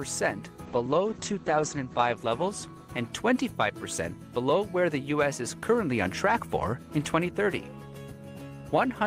below 2005 levels and 25% below where the US is currently on track for in 2030.